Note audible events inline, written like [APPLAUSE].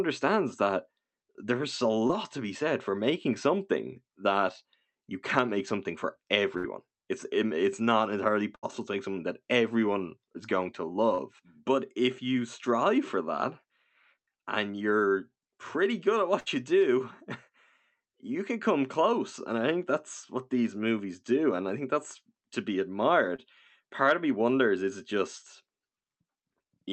understands that there's a lot to be said for making something that you can't make something for everyone. It's it, it's not entirely possible to make something that everyone is going to love. Mm. But if you strive for that, and you're pretty good at what you do, [LAUGHS] you can come close. And I think that's what these movies do, and I think that's to be admired. Part of me wonders is it just